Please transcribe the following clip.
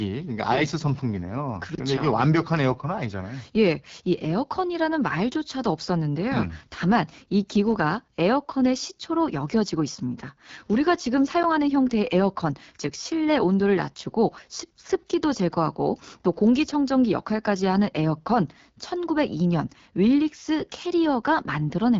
그러니까 예. 아이스 선풍기네요. 그렇죠. 근데 이게 완벽한 에어컨은 아니잖아요. 예, 이 에어컨이라는 말조차도 없었는데요. 음. 다만 이 기구가 에어컨의 시초로 여겨지고 있습니다. 우리가 지금 사용하는 형태의 에어컨, 즉 실내 온도를 낮추고 습기도 제거하고 또 공기청정기 역할까지 하는 에어컨 1902년 윌릭스 캐리어가 만들어냅니다.